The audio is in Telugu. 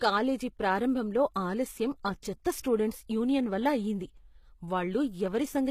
కాలేజీ ప్రారంభంలో ఆలస్యం ఆ చెత్త స్టూడెంట్స్ యూనియన్ వల్ల అయింది, వాళ్ళు ఎవరి సంగతి